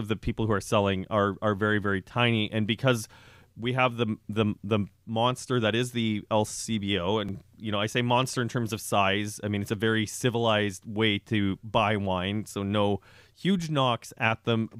of the people who are selling are are very very tiny, and because we have the the the monster that is the LCBO, and you know I say monster in terms of size. I mean it's a very civilized way to buy wine, so no huge knocks at them.